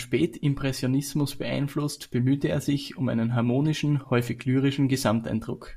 Spätimpressionismus beeinflusst, bemühte er sich „um einen harmonischen, häufig lyrischen Gesamteindruck“.